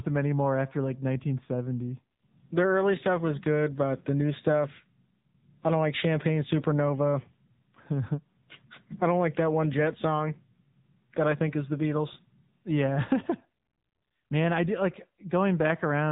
them anymore after like 1970 their early stuff was good, but the new stuff, I don't like Champagne Supernova. I don't like that one Jet song that I think is the Beatles. Yeah. Man, I do like going back around